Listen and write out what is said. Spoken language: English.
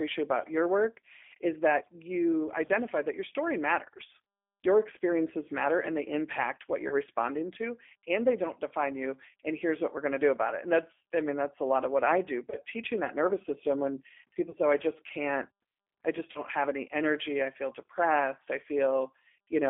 appreciate about your work is that you identify that your story matters. Your experiences matter and they impact what you're responding to and they don't define you. And here's what we're going to do about it. And that's, I mean, that's a lot of what I do, but teaching that nervous system when people say, oh, I just can't, I just don't have any energy. I feel depressed. I feel, you